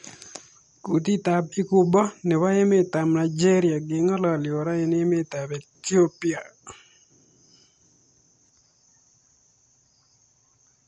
Kutit ab Igbo nebo emet ab Nigeria keng'alali kora eng emet ab Ethiopia .